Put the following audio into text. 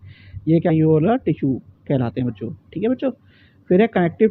ये क्या areolar tissue कहलाते हैं बच्चों ठीक है बच्चों फिर है कनेक्टिव